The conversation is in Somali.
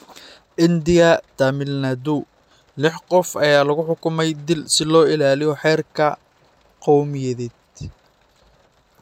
India Tamil Nadu: Lix qof ayaa lagu xukumay dil si loo ilaaliyo heerka qowmiyadeed